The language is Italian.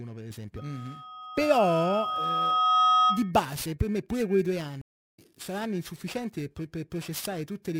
per esempio. Mm-hmm. Però eh, di base per me pure quei due anni saranno insufficienti per, per processare tutte le